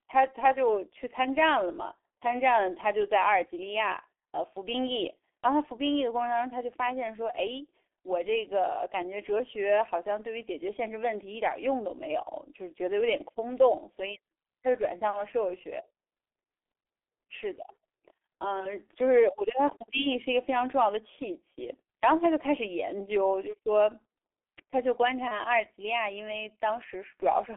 他他就去参战了嘛，参战他就在阿尔及利亚呃服兵役，然后他服兵役的过程当中，他就发现说，哎，我这个感觉哲学好像对于解决现实问题一点儿用都没有，就是觉得有点空洞，所以他就转向了社会学。是的。嗯，呃就是我觉得他服兵役是一个非常重要的契机，然后他就开始研究，就是说，他就观察阿尔及利亚，因为当时是主要是